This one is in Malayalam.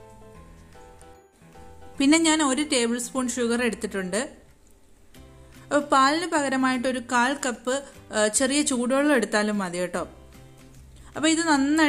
പിന്നെ ഞാൻ ഒരു ടേബിൾ സ്പൂൺ ഷുഗർ എടുത്തിട്ടുണ്ട് പാലിന് പകരമായിട്ട് ഒരു കാൽ കപ്പ് ചെറിയ ചൂടുവെള്ളം എടുത്താലും മതി കേട്ടോ അപ്പോൾ ഇത് നന്നായിട്ട്